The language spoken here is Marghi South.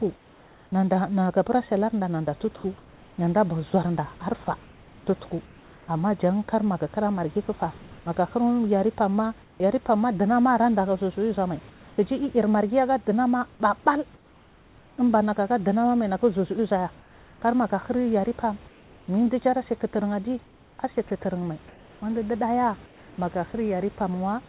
neɗa magabure urɗa naɗafuffur naɗaɗu zhurɗa arfa fuffuh amma jakar magakiri margikife magachir yarefammaa yare famma ɗinams are ɗagu zhumai kifi iirma rgi age ɗmama ɓaɓɓal inbanaga geɗimamamai nega zhuzguazuga karmagahiri yare fam mijijatse kituryi nadi atse kituryin wadu ɗiɗaya maga hiryare famwa